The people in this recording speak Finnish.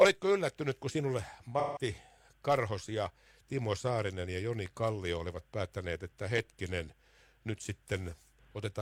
Oletko yllättynyt, kun sinulle Matti Karhos ja Timo Saarinen ja Joni Kallio olivat päättäneet, että hetkinen, nyt sitten otetaan